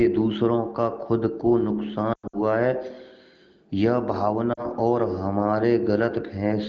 दूसरों का खुद को नुकसान हुआ है। यह भावना और हमारे गलत फैसलों